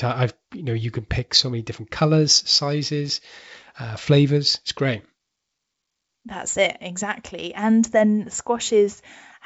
times I've you know you can pick so many different colors, sizes, uh, flavors. It's great. That's it, exactly. And then squashes